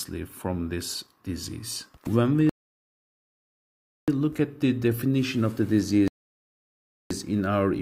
from this disease. When we look at the definition of the disease in our